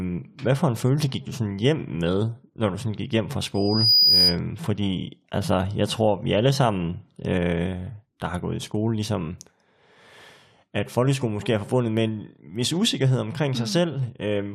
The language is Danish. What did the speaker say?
hvad for en følelse gik du sådan hjem med, når du sådan gik hjem fra skole? Øhm, fordi, altså, jeg tror, vi alle sammen, øh, der har gået i skole, ligesom, at folkeskolen måske er forbundet med en vis usikkerhed omkring sig mm. selv, øh,